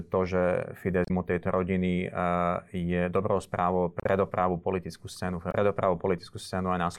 to, že Fides mimo tejto rodiny, je dobrou správou pre stredopravú politickú scénu v stredopravú politickú scénu aj na